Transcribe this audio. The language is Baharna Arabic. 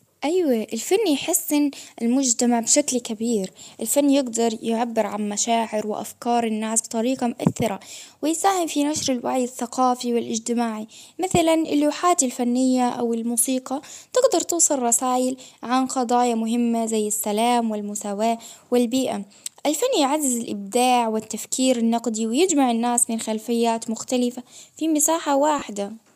أيوة الفن يحسن المجتمع بشكل كبير، الفن يقدر يعبر عن مشاعر وأفكار الناس طريقة مؤثرة، ويساهم في نشر الوعي الثقافي والإجتماعي، مثلا اللوحات الفنية أو الموسيقى تقدر توصل رسائل عن فضايا مهمة زي السلام، والمساواة والبيئة، الفن يعزز الإبداع والتفكير النقدي، ويجمع الناس من خلفيات مختلفة في مساحة واحدة.